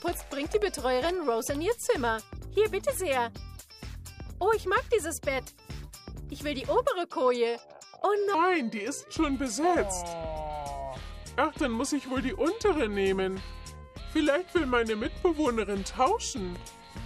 putzt, bringt die Betreuerin Rose in ihr Zimmer. Hier, bitte sehr. Oh, ich mag dieses Bett. Ich will die obere Koje. Oh nein, die ist schon besetzt. Ah. Ach, dann muss ich wohl die untere nehmen. Vielleicht will meine Mitbewohnerin tauschen.